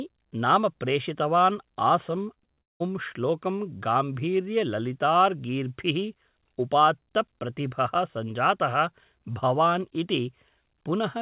नाम प्रेषितवान् आसम् अमुं श्लोकं गाम्भीर्यललितार् गीर्भिः उपात्तप्रतिभः सञ्जातः भवान् इति पुनः